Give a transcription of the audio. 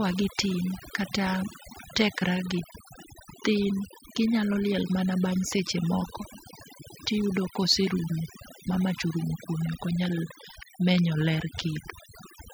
gi tin kata tekre gi tin ginyalo liel mana bang' seche moko to iyudomka oserumo ma mach orumo kuome maok onyal menyo ler kendo.